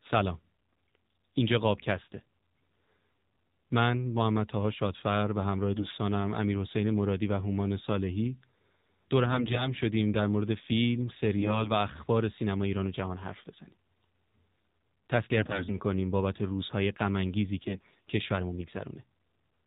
سلام اینجا قابکسته من محمد تاها شادفر به همراه دوستانم امیر حسین مرادی و هومان صالحی دور هم جمع شدیم در مورد فیلم، سریال و اخبار سینما ایران و جهان حرف بزنیم تسلیت ارز میکنیم بابت روزهای غمانگیزی که کشورمون میگذرونه